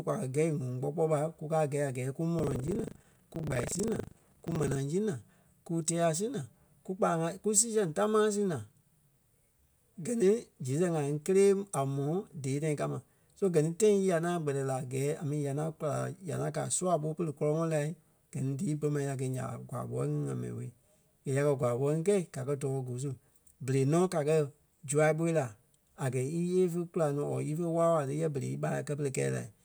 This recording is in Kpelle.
kwa kɛ gɛi ŋuŋ kpɔ́ kpɔɔi ɓa kúkaa gɛi a gɛɛ kú mɔlɔŋ zi naa, kú gbai si naa, kú manaa si naa, kú tíya si naa, kú kpâlaŋ ŋa kú sii sɛŋ támaa si naa. Gɛ ni zii sɛŋ ŋa ŋí kélee a mɔ́ dée tãi ka ma. So gɛ ni tãi nyii ya ŋaŋ kpɛtɛ la a gɛɛ a mi ya ŋaŋ kula ŋa kaa a sûa ɓo pere kɔlɔŋɔɔ lai gɛ ni díi bôlu ma ya gɛi nya ɓa kwaa ɓóɔɔ ŋí ŋa mɛni ɓó. Yɛ ya kɛ̀ kwaa ɓóɔɔ ŋí kɛi kakɛ tɔɔ gûui su. Berei nɔ kakɛ zûa ɓo la a kɛ̀ íyee fe kula ní or ífe wála-wala laa ni yɛ berei íɓarâa kɛ pere kɛɛ la